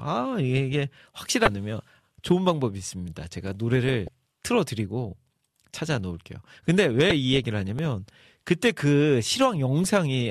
아, 이게, 이게 확실하지 않으면 좋은 방법이 있습니다. 제가 노래를 틀어드리고 찾아 놓을게요. 근데 왜 이 얘기를 하냐면 그때 그 실황 영상이